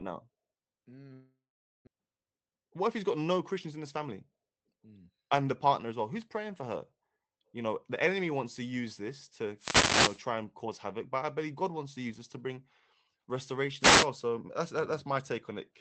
now? Mm. What if he's got no Christians in his family mm. and the partner as well? Who's praying for her? You know, the enemy wants to use this to, you know, try and cause havoc, but I believe God wants to use this to bring restoration as well. So that's that, that's my take on it,